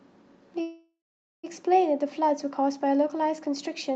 he explained that the floods were caused by a localised constriction